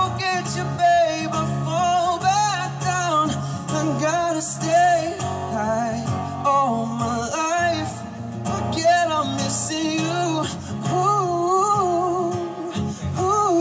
forget you, babe. I fall back down and gotta stay high all my life. Forget I'm missing you. Ooh, ooh,